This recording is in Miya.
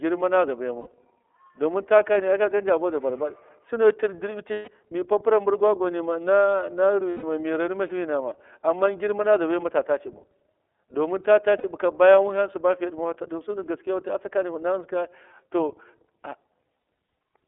girma naza baimau domin takaka kani njiya boza barbabaɗɨ sɨno tir dɨrɓitim mi papɨra ni mbɨrgwagwo nima ɨna-ɨna ghɨrɨwi mi rarɨma ni tliwi nama, ama girna naza a baima ta ta ciɓu domin ta ta ciɓi ka bayan wiham sɨba fiye ɗɨmau ha ta ɗɨnsu ndi gaskewatɨ ka to